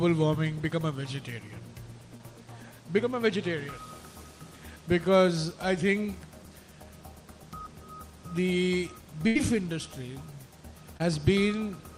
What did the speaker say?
warming become vegetarian become vegetarian because I think the beef industry has been